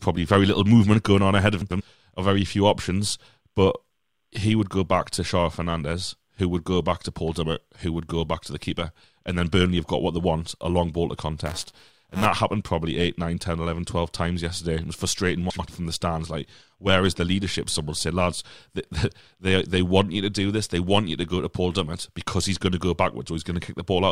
probably very little movement going on ahead of him, or very few options, but he would go back to Shaw Fernandez, who would go back to Paul Dummett, who would go back to the keeper. And then Burnley have got what they want a long ball to contest. And that happened probably 8, 9, 10, 11, 12 times yesterday. It was frustrating watching from the stands. Like, where is the leadership? Someone said, lads, they, they, they want you to do this. They want you to go to Paul Dummett because he's going to go backwards or he's going to kick the ball out